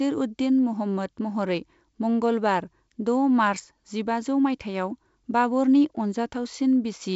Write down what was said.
उद दीन मुहम्मद महरै मंगलबार, द' मार्च जिबाजौ माइथायाव बाबरनि अनजाथावसिन बिसि